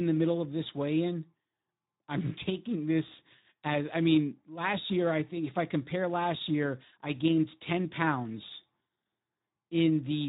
the middle of this weigh in, I'm taking this as I mean, last year, I think if I compare last year, I gained 10 pounds in the